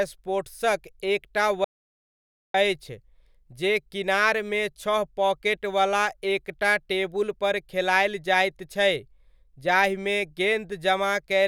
स्पोर्ट्सक एक टा अछि ,जे किनार मे छह पॉकेटवला एक टा टेबुलपर खेलायल जाइत छै, जाहिमे गेन्द जमा कयल